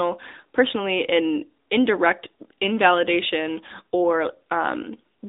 personally, an indirect invalidation or um,